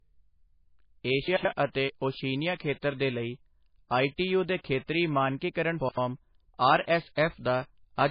Asia ਅਤੇ Oceania ਖੇਤਰ ਦੇ ਲਈ ਆਈਟੀਯੂ ਦੇ ਖੇਤਰੀ ਮਾਨਕੀਕਰਣ ਫੋਰਮ ਆਰਐੱਸਐੱਫ ਦਾ ਅੱਜ